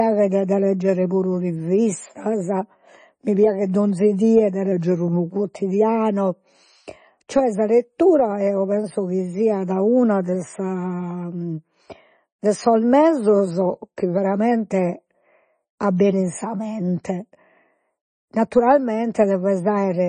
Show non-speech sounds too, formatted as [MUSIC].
piaghet de legger puru rivistas, mi piaghet 'onzi die de legger unu quotidianu, cioè sa lettura eo penso chi siat una de sa [HESITATION] de sos mesos chi veramente abberin sa mente, naturalmente deves aer